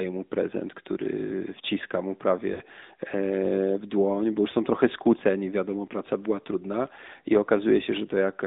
mu prezent, który wciska mu prawie w dłoń, bo już są trochę skłóceni, wiadomo, praca była trudna i okazuje się, że to jakaś